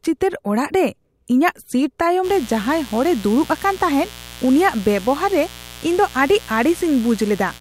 ᱪᱤᱛᱟᱹᱨ ᱚᱲᱟᱜ ᱨᱮ ᱤᱧᱟᱜ ᱥᱤᱴ ᱛᱟᱭᱚᱢ ᱨᱮ ᱡᱟᱦᱟᱸᱭ ᱦᱚᱲᱼᱮ ᱫᱩᱲᱩᱵ ᱟᱠᱟᱱ ᱛᱟᱦᱮᱸᱫ ᱩᱱᱤᱭᱟᱜ ᱵᱮᱣᱦᱟᱨ ᱨᱮ ᱤᱣ ᱫᱚ ᱟᱹᱰᱤ ᱟᱹᱲᱤᱥᱤᱧ ᱵᱩᱡᱷ ᱞᱮᱫᱟ ᱾